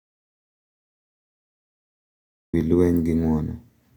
wi lweny gi ng’uono,